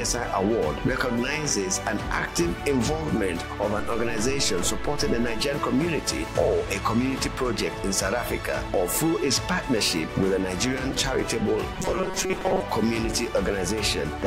CSI Award recognizes an active involvement of an organization supporting the Nigerian community or a community project in South Africa or through its partnership with a Nigerian charitable, voluntary or community organization